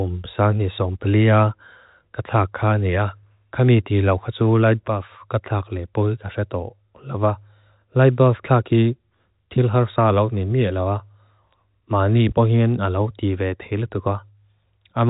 sani som pelia katsak kanea. Kamiti lau katsu lightbulb katsak lepo tafeto lawa. Lightbulb katsaki tilharsa lok nimie lawa. Maani bohien alok tivethele tukwa.